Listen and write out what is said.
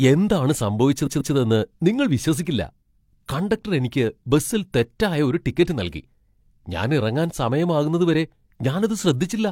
എന്താണ് സംഭവിച്ചതെന്ന് നിങ്ങൾ വിശ്വസിക്കില്ല! കണ്ടക്ടർ എനിക്ക് ബസിൽ തെറ്റായ ഒരു ടിക്കറ്റ് നൽകി, ഞാൻ ഇറങ്ങാൻ സമയമാകുന്നതുവരെ ഞാൻ അത് ശ്രദ്ധിച്ചില്ല!